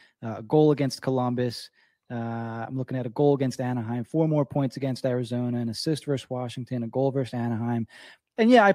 uh, a goal against Columbus. Uh, I'm looking at a goal against Anaheim, four more points against Arizona, an assist versus Washington, a goal versus Anaheim. And yeah, I